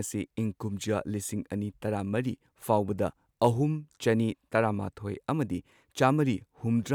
ꯑꯁꯤ ꯏꯪ ꯀꯨꯝꯖꯥ ꯂꯤꯁꯤꯡ ꯑꯅꯤ ꯇꯔꯥꯃꯔꯤ ꯐꯥꯎꯕꯗ ꯑꯍꯨꯝ, ꯆꯅꯤ ꯇꯔꯥꯃꯥꯊꯣꯏ ꯑꯃꯗꯤ ꯆꯝꯃꯔꯤ ꯍꯨꯝꯗ꯭ꯔꯥ